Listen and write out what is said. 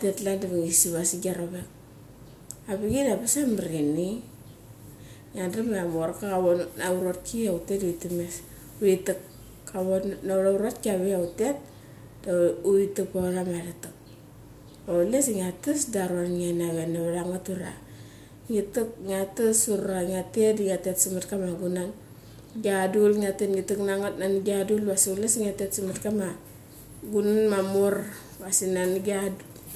tet klan diwa ngi swa sa giaruravek. Avichei da angabass ia amer ini. Ngia daram ia morka karom un ut na achorok ki, utet themes, uri tak. Karon un na ura achoroki ia utet uri tak pauram ara tak. Sa kule diwa ngia thes diwa aron nge nave narat angat. Ura ngi tak, ngia tas, ura ngia tet samat kama gunan. Gia anga dul, ngia tet ngi tak na ngat nani gia nga dul ngia tet samat kama guanan ma mor wasi nani gia du.